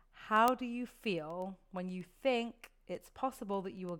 How do you feel when you think it's possible that you will